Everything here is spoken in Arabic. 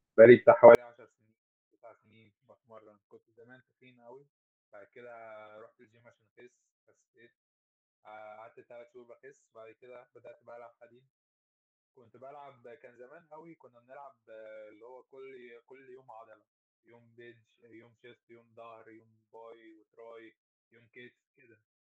بقالي بتاع حوالي 10 سنين تسع سنين بتمرن كنت زمان تخين قوي بعد كده رحت الجيم عشان اخس بس آه، قعدت ثلاث شهور بخس بعد كده بدأت بلعب حديد كنت بلعب كان زمان قوي كنا بنلعب آه، اللي هو كل كل يوم عضلة يوم بيدج يوم شيست يوم ظهر يوم باي وتراي يوم كتف كده